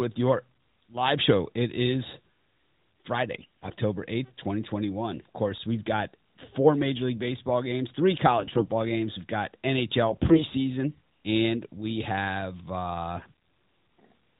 with your live show. It is Friday, October 8th, 2021. Of course, we've got four Major League Baseball games, three college football games. We've got NHL preseason, and we have uh,